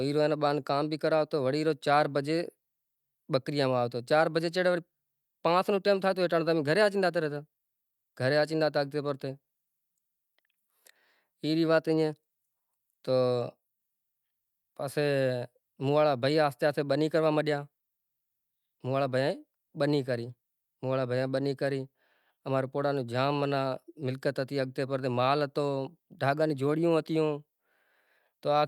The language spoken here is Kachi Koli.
ای تو اینا بہانے کام بی کراوتو وڑی اولو چار بجے بکریاں واوتو۔ چار بجے چڑے وڑی پانچ نو ٹم تھاتو ایٹانڑے تمے گھرے آتی نے جاتے رینا ۔ گھرے آچی نے آ تاکتے پرتے۔ ایری وات ائیں تو پسے موں واڑا بھئی آہستے آہستے بنی کروا منڈیا موں واڑا بھئی بنی کری موں واڑا بھئی بنی کری امارا پوڑا نو جام معنی ملکیت ہتی ہگتے پھرتے مال ہتو ڈھاگا نی جوڑیوں ہتیوں تو